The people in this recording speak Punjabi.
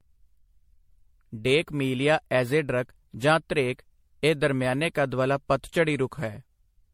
ਡੇਕ ਮੀਲੀਆ ਐਜੇਡੈਰੱਕ ਜਾਂ ਧ੍ਰੇਕ ਇਹ ਦਰਮਿਆਨੇ ਕੱਦ ਵਾਲਾ ਪੱਤਝੜ੍ਹੀ ਰੁੱਖ ਹੈ।